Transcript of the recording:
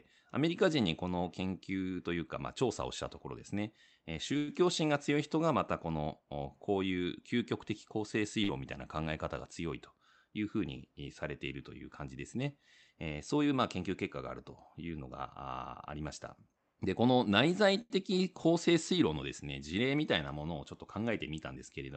アメリカ人にこの研究というか、まあ調査をしたところですね、えー、宗教心が強い人がまたこの、こういう究極的構成推論みたいな考え方が強いというふうにされているという感じですね。えー、そういうまあ研究結果があるというのがありました。で、この内在的構成推論のですね、事例みたいなものをちょっと考えてみたんですけれど